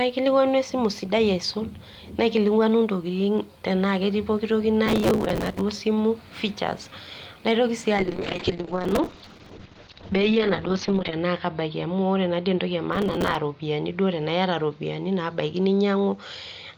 kaikilikuanu esimu sidai aisul, naikilikuanu ntokitin tenaake eti pooki toki nayeu tenaduo simu features, naitoki sii aikilikuanu bei enaduo simu tenaake abaiki amu ore naadii entoki e maana naa iropiani duo tenaye iata ropiani nabaiki ninyang'u